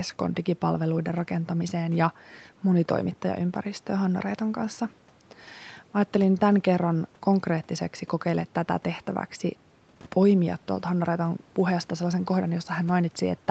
keskon digipalveluiden rakentamiseen ja monitoimittajaympäristöön Hanna Reeton kanssa. Mä ajattelin tämän kerran konkreettiseksi kokeile tätä tehtäväksi poimia tuolta Hanna Reeton puheesta sellaisen kohdan, jossa hän mainitsi, että,